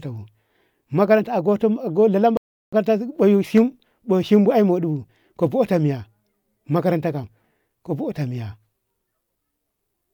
biyan bukata lalamba makaranta oyom ni shim bo shim bu ae mudibu ka bodi miya makaranta ko buti miya.